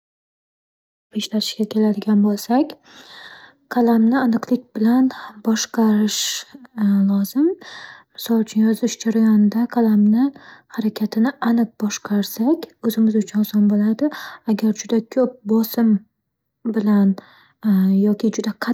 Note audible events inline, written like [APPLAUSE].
Qalamni qanday qilib ishlatishga keladigan bo'lsak, qalamni aniqlik bilan [NOISE] boshqarish lozim. Misol uchun yozish jarayonida qalamni harakatini aniq boshqarsak o'zimiz uchun oson bo'ladi. Agar juda ko'p bosim bilan yoki juda